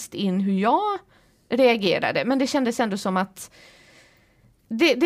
in hur jag reagerade. Men det kändes ändå som att det, det,